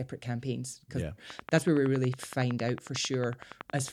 separate campaigns because yeah. that's where we really find out for sure, as for